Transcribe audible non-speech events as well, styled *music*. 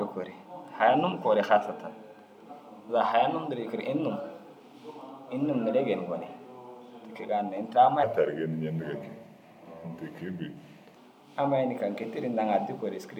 duro koore haya num koore haasa tan zaga haya num ndirii yikuure ini num. Ini num neere i geeni gonii tikagaa hinne ini tira amma i tayi raa geeyindu ñendigaa kege ini ti kee bêyi. Amma i unnu *unintelligible* inda aŋ addi koore êski ru